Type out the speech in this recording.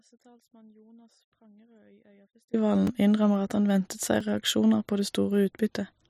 Øyafestivalen innrømmer at han ventet seg reaksjoner på det store utbyttet.